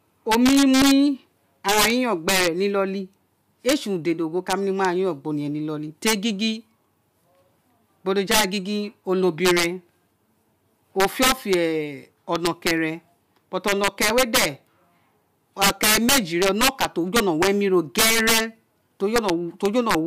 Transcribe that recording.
o mini mu arayiyon gbere ni inoli éè sé urun o urun o wun ka némi mu arayiyon gbe inoli téri gingin bojoghaoe gingin onobiran o fe ofo ekẹrẹn but okẹrẹn wé de ekeren meeji wé one okan ti o julo ni emi ro gere ti o jolo